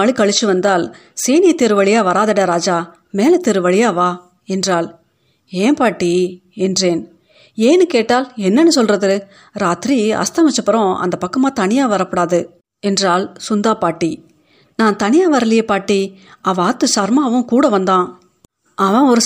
நாள் கழிச்சு வந்தால் சீனிய தெரு வழியாக வராதட ராஜா மேலே தெரு வழியாக வா என்றாள் ஏன் பாட்டி என்றேன் ஏன்னு கேட்டால் என்னன்னு சொல்கிறது ராத்திரி அஸ்தமிச்சப்புறம் அந்த பக்கமாக தனியாக வரப்படாது என்றாள் சுந்தா பாட்டி நான் தனியாக வரலையே பாட்டி அவ ஆத்து சர்மாவும் கூட வந்தான் அவன் ஒரு